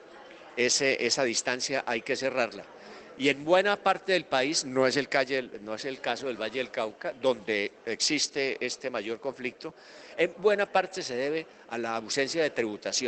esa distancia hay que cerrarla. Y en buena parte del país no es el, no es el caso del Valle del Cauca, donde existe este mayor conflicto. En buena parte se debe a la ausencia de tributación,